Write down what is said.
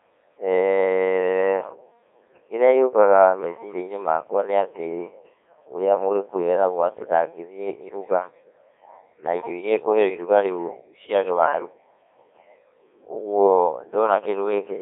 Kĩrĩa gĩũkaga meciria-inĩ makwa nĩatĩ ũrĩa mũgĩkũyũ eragũo atĩ ndangĩthiĩ iruga, na irio iria ekũheo iruga rĩu ciage waru. Ũguo ndona kĩndũ gĩkĩ